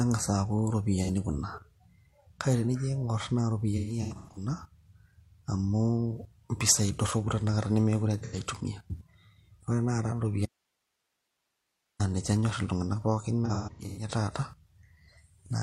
neng'asa aku iropiyiani kuna. Kake tenijo aing'or na iropiyiani eapa kuna, amu impisai dorropu tanakata nemekure egurai aitumia. Ore tanakata ropiyaiani ninche enyor iltung'anak pookin na ropiyaiani e taata. Na